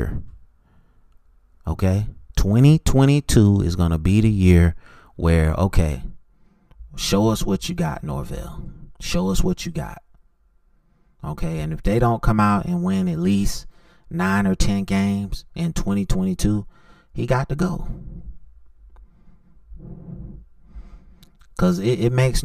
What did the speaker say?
Okay? 2022 is going to be the year where, okay, show us what you got, Norvell. Show us what you got. Okay? And if they don't come out and win at least nine or 10 games in 2022, he got to go. Cause it, it makes